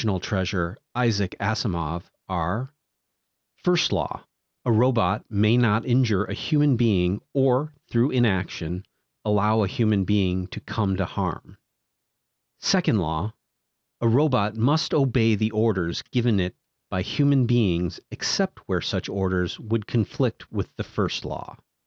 treasure Isaac Asimov, are First law A robot may not injure a human being or, through inaction, allow a human being to come to harm. Second law A robot must obey the orders given it by human beings except where such orders would conflict with the first law.